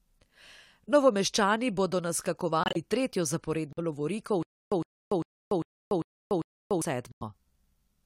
Novomeščani bodo naskakovali tretjo zaporedno lovoriko sedmo.